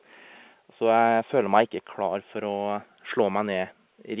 Så jeg føler meg ikke klar for å slå meg ned